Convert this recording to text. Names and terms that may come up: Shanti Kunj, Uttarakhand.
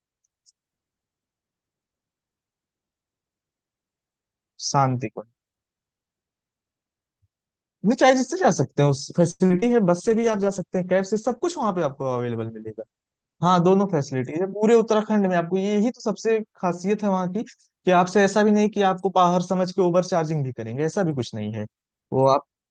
शांति कुंज नहीं चाहे जिससे जा सकते हैं उस फैसिलिटी है बस से भी आप जा सकते हैं कैब से सब कुछ वहां पे आपको अवेलेबल मिलेगा हाँ दोनों फैसिलिटी है पूरे उत्तराखंड में आपको यही तो सबसे खासियत है वहाँ की कि आपसे ऐसा भी नहीं कि आपको बाहर समझ के ओवर चार्जिंग भी करेंगे ऐसा भी कुछ नहीं है वो आप